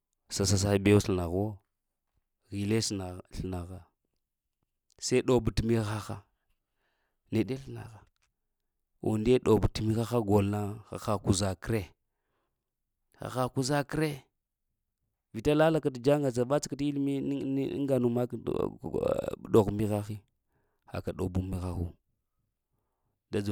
sasass be slna huwo, hille sna slnaha, se ɗob t mihaha neɗe slnaha unde ɗobt mihaha golna haha kuza hre haha kuza kre. Vita lale ka ta ŋa, dzara-da ka t illimi naŋni aŋa nu mak ɗob t mihai, haka ɗob mihahu, da